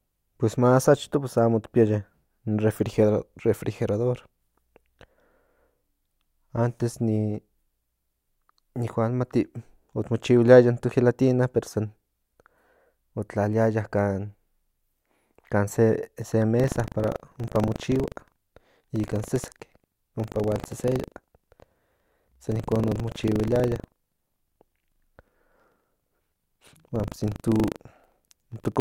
Pues más achto amok piaya refrigerador antes nik kual mati ot mo chihuiliaya in to gelatina pero san ot tlaliaya kan se mesa para ompa mo chihua ikan sesek ompa hual seseya san inkon ot mo chihuiliaya huan pues in to